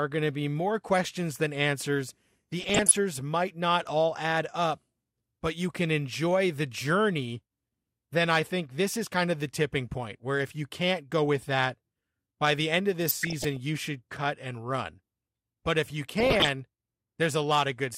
are going to be more questions than answers, the answers might not all add up, but you can enjoy the journey then I think this is kind of the tipping point where if you can't go with that by the end of this season, you should cut and run. But if you can, there's a lot of good